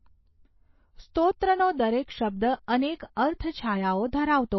સ્તોત્રનો દરેક શબ્દ અનેક અર્થછાયાઓ ધરાવતો